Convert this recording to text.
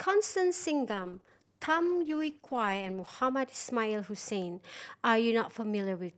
Constance Singam Tham Yui Kai and Mohamed Ismail Hussain are you not familiar with